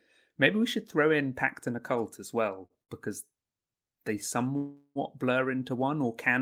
maybe we should throw in Pact and Occult as well, because they somewhat blur into one or can